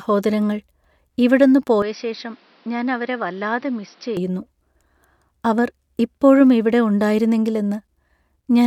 സഹോദരങ്ങൾ ഇവിടന്നു പോയ ശേഷം ഞാൻ അവരെ വല്ലാതെ മിസ് ചെയ്യുന്നു. അവർ ഇപ്പോഴും ഇവിടെ ഉണ്ടായിരുന്നെങ്കിൽ എന്ന് ഞാൻ